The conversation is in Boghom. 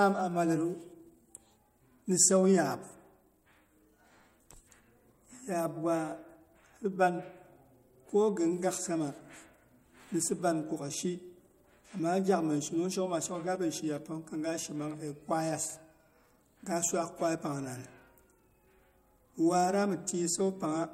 a malem ni sau yaab. Yaab gwahi vang, ƙoghi gaksama ni hi ban koghi shi. Ama gyak me shinung shokghu maa sheko gabin shi yaab pangwu, kanga shi mang eh kwaiyas. Ga swaak kwai pang nan. Waara mi tyɨi san pangha